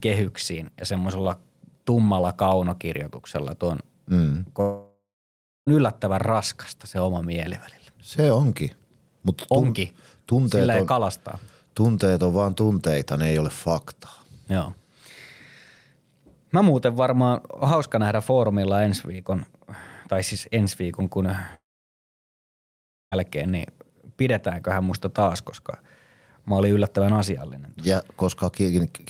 kehyksiin ja semmoisella tummalla kaunokirjoituksella tuon, mm. koska yllättävän raskasta se oma mieli välillä. Se onkin. Mut tun, onkin. Tunteet Sillä ei on, kalastaa. Tunteet on vaan tunteita, ne ei ole faktaa. Joo. Mä muuten varmaan hauska nähdä foorumilla ensi viikon, tai siis ensi viikon, kun jälkeen, niin pidetäänköhän musta taas, koska – mä olin yllättävän asiallinen. Tuossa. Ja koska ki-